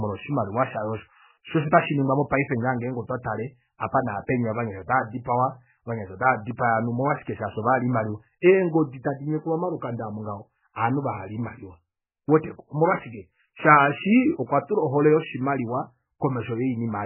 molwo oshimaliwa shaye osho shoo osho tashiningwa mopaife ngaha ngeenge otwa tale apa naapenya ovanyasha otava dipawa ovanyasha otaadipaya ovanhu omolwashike shaashi ovahala oimaliwa eengodi tadi nyekulwa momalukanda aamo ngaho ovanhu vahala oimaliwa ouweteko omolwashike shaashi okwatula ohole yoshimaliwa komesho yoinima